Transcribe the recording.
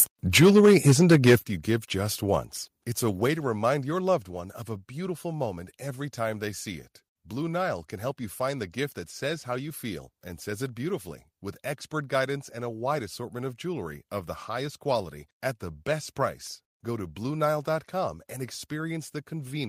Jewelry isn't a gift you give just once. It's a way to remind your loved one of a beautiful moment every time they see it. Blue Nile can help you find the gift that says how you feel and says it beautifully with expert guidance and a wide assortment of jewelry of the highest quality at the best price. Go to BlueNile.com and experience the convenience